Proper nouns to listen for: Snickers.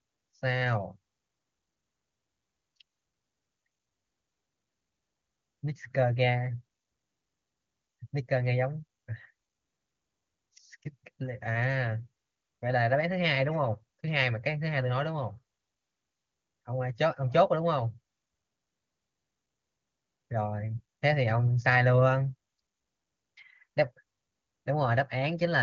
sao Snickers nghe Snickers nghe giống Skit Kitlet. à vậy là đáp án thứ hai đúng không thứ hai mà cái thứ hai tôi nói đúng không ông ai chốt ông chốt rồi đúng không rồi thế thì ông sai luôn đáp đúng rồi đáp án chính là